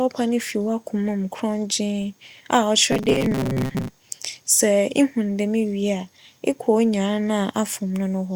akyɛwpa no fi w'akomama mu krͻngyenn a ͻkyerɛ dɛ enu wo ho. Sɛ ihu no dɛm wie a, ekͻ onyaa no a afom no no hͻ.